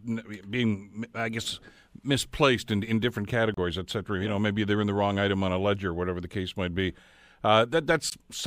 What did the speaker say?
being, I guess, misplaced in, in different categories, et cetera. You know, maybe they're in the wrong item on a ledger, whatever the case might be. Uh, that that's